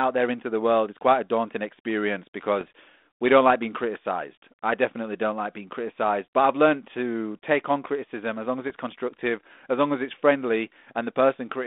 out there into the world is quite a daunting experience because we don't like being criticized. I definitely don't like being criticized, but I've learned to take on criticism as long as it's constructive, as long as it's friendly, and the person